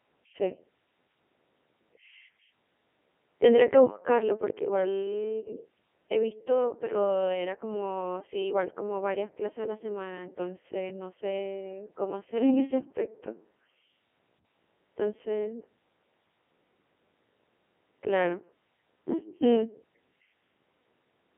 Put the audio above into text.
sí. Tendría que buscarlo porque igual he visto, pero era como, sí, igual como varias clases a la semana, entonces no sé cómo hacer en ese aspecto. Entonces, claro. Ujú.